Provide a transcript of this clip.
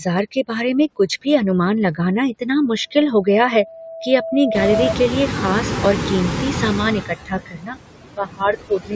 बाज़ार के बारे में कुछ भी अनुमान लगाना इतना मुश्किल हो गया है कि अपनी गैलरी के लिए खास और कीमती सामान इकट्ठा करना पहाड़ खोदने